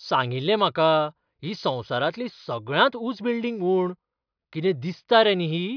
सांगिल्लें म्हाका ही संवसारांतली सगळ्यांत उंच बिल्डिंग म्हूण. कितें दिसता रे न्ही ही.